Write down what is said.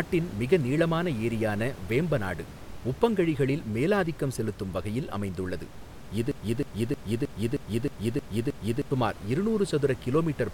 நாட்டின் மிக நீளமான ஏரியான வேம்பநாடு உப்பங்கழிகளில் மேலாதிக்கம் செலுத்தும் வகையில் அமைந்துள்ளது, இது சுமார் இருநூறு சதுர கிமீ